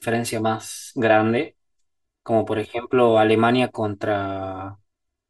diferencia más grande, como por ejemplo Alemania contra,